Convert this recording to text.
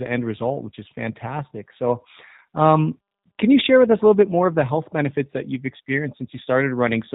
the end result which is fantastic so um, can you share with us a little bit more of the health benefits that you've experienced since you started running so